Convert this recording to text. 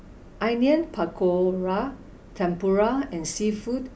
Onion Pakora Tempura and Seafood